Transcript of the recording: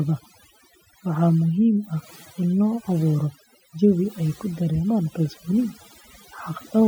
Waxaa muhiim ah in la abuuro jawi ay ku dareemaan kalsooni, xaqdhawr,